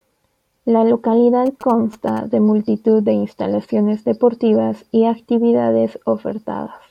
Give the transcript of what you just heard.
La localidad consta de multitud de instalaciones deportivas y actividades ofertadas.